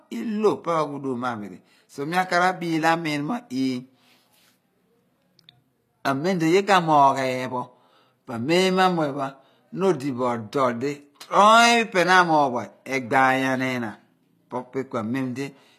i/lo siphe pa aghudum mo abidi so mi akar abiilho amiin mo ii amem di oye ka moogh eepho po amen mu amuen pho na odi bo dol di oony ipe na amoogh bo egbaanyan ihna po bin ku amem di